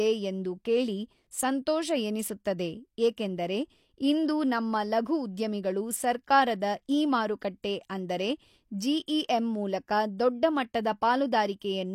ಎಂದು ಕೇಳಿ ಸಂತೋಷ ಎನಿಸುತ್ತದೆ ಏಕೆಂದರೆ ಇಂದು ನಮ್ಮ ಲಘು ಉದ್ಯಮಿಗಳು ಸರ್ಕಾರದ ಇ ಮಾರುಕಟ್ಟೆ ಅಂದರೆ ಜಿ ಇ ಎಂ ಮೂಲಕ ದೊಡ್ಡ ಮಟ್ಟದ ಪಾಲುದಾರಿಕೆಯನ್ನು